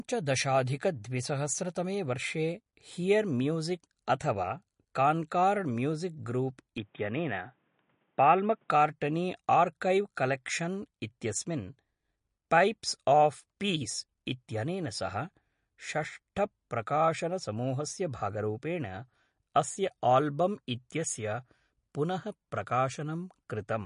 पञ्चदशाधिकद्विसहस्रतमे वर्षे Hear Music अथवा Concord Music Group इत्यनेन, पाल्मक्कार्ट्नी आर्कैव् कलेक्शन् इत्यस्मिन्, पैप्स् आफ्‌ पीस् इत्यनेन सह, षष्ठप्रकाशनसमूहस्य भागरूपेण अस्य आल्बम् इत्यस्य पुनः प्रकाशनं कृतम्।